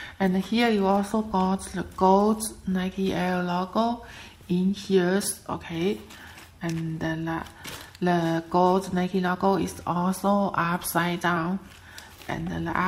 and here you also got the gold Nike Air logo in here, okay? And then the, the gold Nike logo is also upside down. And then the